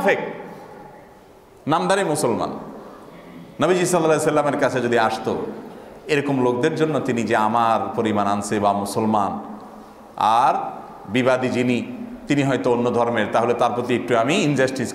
নামদারি মুসলমান নবীজি সাল্লাহ সাল্লামের কাছে যদি আসতো এরকম লোকদের জন্য তিনি যে আমার পরিমাণ আনছে বা মুসলমান আর বিবাদী যিনি তিনি হয়তো অন্য ধর্মের তাহলে তার প্রতি একটু আমি ইনজাস্টিস